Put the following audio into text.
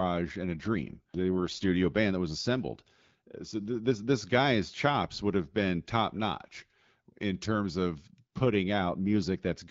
garage and a dream. They were a studio band that was assembled. So th- this this guy's chops would have been top notch in terms of putting out music that's